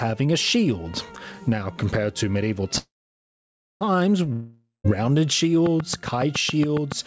having a shield. Now, compared to medieval times, we rounded shields, kite shields,